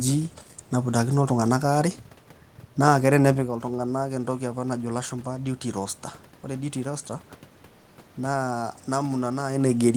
napudakino iltung'ana aare, naa ake tenepik iltung'ana entoki apa najo ilashumba duty roster ore duty roster naa namna nai naigeri